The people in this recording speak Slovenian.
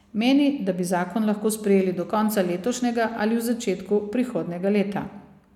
Meni, da bi zakon lahko sprejeli do konca letošnjega ali v začetku prihodnjega leta.